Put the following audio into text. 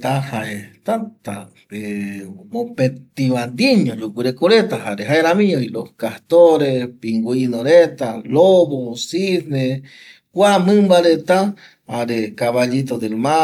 jae täta mopetiva ndieño yoguireko reta jare jaeramiñovi los castores, pingüino reta, lobo, cisne kua mimba reta jare kaballito del mar